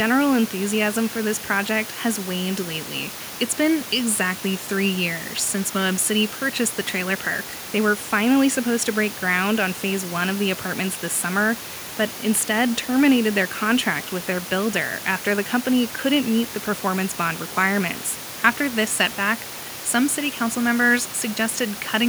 general enthusiasm for this project has waned lately. It's been exactly three years since Moab City purchased the trailer park. They were finally supposed to break ground on phase one of the apartments this summer, but instead terminated their contract with their builder after the company couldn't meet the performance bond requirements. After this setback, some city council members suggested cutting